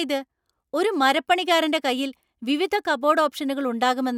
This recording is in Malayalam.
ഇത് ? ഒരു മരപ്പണിക്കാരന്‍റെ കൈയിൽ വിവിധ കബോർഡ് ഓപ്ഷനുകൾ ഉണ്ടാകുമെന്നാ